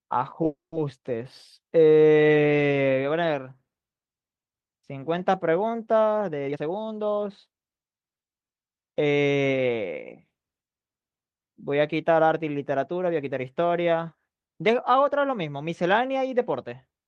Ajustes. Eh, voy a poner 50 preguntas de 10 segundos. Eh, voy a quitar arte y literatura, voy a quitar historia. De- hago otra vez lo mismo, miscelánea y deporte.